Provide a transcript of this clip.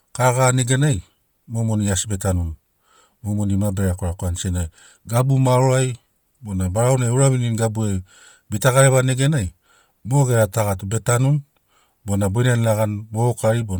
karakara neganai mo moni asi be tanuni mo moni ma be lekwalekwani senagi gabu maoro ai bona barau na eura viniani gaburiai bita garevani neganai mo gera taga tu be tanuni bona boinani ilagani vovokari bona